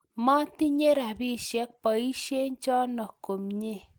Motinye robisshe boisiek chuno komie.